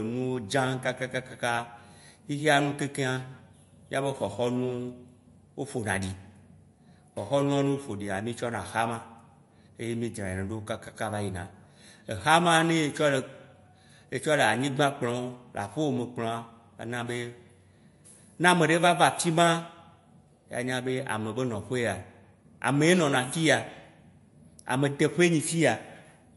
nuwo dzãm kakakakaka xixeanu keŋkeŋa, miabe xɔxɔnuwo wo ƒona ɖi, xɔxɔnuawoa, ne wo ƒoɖia, mì tsɔna exa ma ye mì dzrenɛ ɖo kakaka va yi na. Exa ma, ne ye tsɔ le anyigbã kplɔm, le aƒe wò me kplɔm, ana be ne ameɖe va va afima, anya be, ame be nɔƒe ye ya. Ame ye nɔna fiya, ameteƒe nyi fiya,